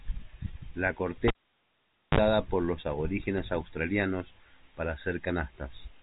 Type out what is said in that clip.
La corteza usada por los aborígenes australianos para hacer canastas.